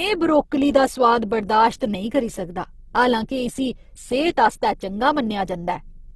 में ब्रोकली दा सोआद बर्दाश्त नेईं करी सकदा, हालांके इस्सी सेह्त आस्तै चंगा मन्नेआ जंदा ऐ।